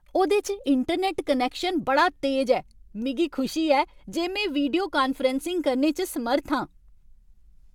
ओह्दे च internet connection बड़ा तेज ऐ। मिगी खुशी ऐ जे में वीडियो कान्फ्रैंसिंग करने च समर्थ आं।